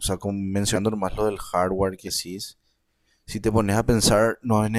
o sea, como mencionando más lo del hardware que decís, si te pones a pensar, no es